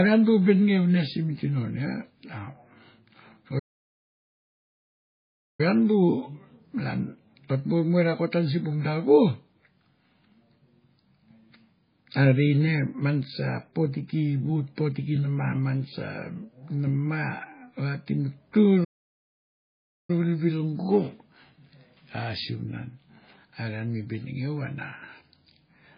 an bu benengeu sim tino ne nau, ian bu malan ot bor muer rakot an simbu madar vour, are ei ne man sa potiki vut potiki nama, man sa nama va te mutur vilvilgo a sivunan are an mi benengeu an a,